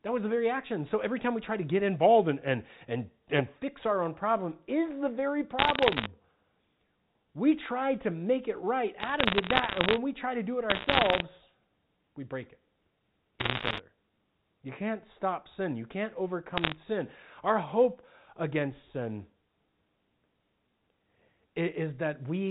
That was the very action. So every time we try to get involved and, and, and, and fix our own problem is the very problem. We try to make it right. Adam did that. And when we try to do it ourselves, we break it even further. You can't stop sin. You can't overcome sin. Our hope against sin is that we